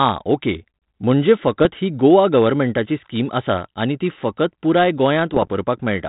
आं ऑके. म्हणजे फकत ही गोवा गव्हर्मेंटाची स्कीम आसा आनी ती फकत पुराय गोंयांत वापरपाक मेळटा